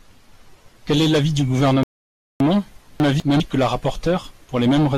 Quel est l’avis du Gouvernement ? Même avis que la rapporteure, pour les mêmes